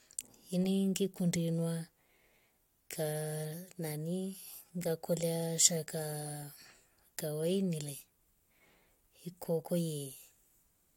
Ini ngikundi inwa kaa nani ngakola shaka kawainile ikokouye